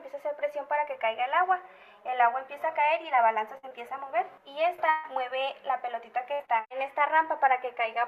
empieza a hacer presión para que caiga el agua, el agua empieza a caer y la balanza se empieza a mover y esta mueve la pelotita que está en esta rampa para que caiga